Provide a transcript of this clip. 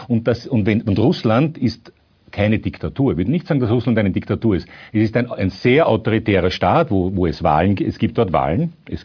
Und, das, und, wenn, und Russland ist keine Diktatur. Ich würde nicht sagen, dass Russland eine Diktatur ist. Es ist ein, ein sehr autoritärer Staat, wo, wo es Wahlen, gibt. es gibt dort Wahlen, es